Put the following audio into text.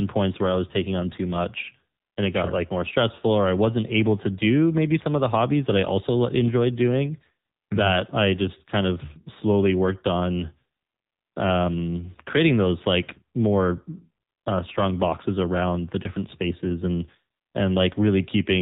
points where I was taking on too much and it got sure. like more stressful or I wasn't able to do maybe some of the hobbies that I also enjoyed doing mm-hmm. that I just kind of slowly worked on um, creating those like more uh, strong boxes around the different spaces and and like really keeping